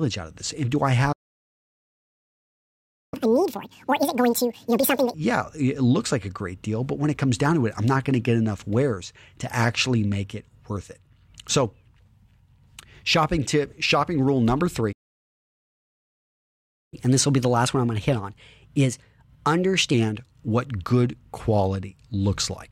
out of this? And do I have a need for it? or is it going to you know be something that yeah it looks like a great deal but when it comes down to it i'm not going to get enough wears to actually make it worth it so shopping tip shopping rule number three and this will be the last one i'm going to hit on is understand what good quality looks like